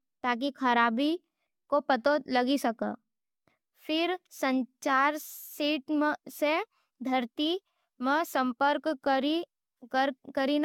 ताकि खराबी को पता चल सके। फेर, संचार सिस्टम सै धरती सै संपर्क कर